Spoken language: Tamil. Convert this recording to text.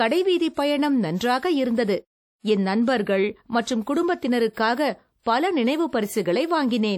கடைவீதிப்பயணம் நன்றாக இருந்தது, என் நண்பர்கள் மற்றும் குடும்பத்தினருக்காக பல நினைவுப் பரிசுகளை வாங்கினேன்.